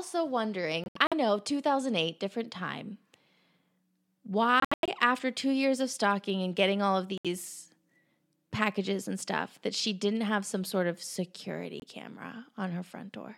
wondering? I know, 2008, different time. Why, after two years of stalking and getting all of these packages and stuff, that she didn't have some sort of security camera on her front door?